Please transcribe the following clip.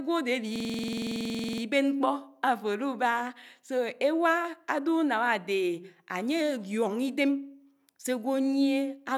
k'ágwodé álibén mkpó áfòlubáhá, so éwáá ád'unám ádéhé ányé álióñ'ídém s'ágwo ányié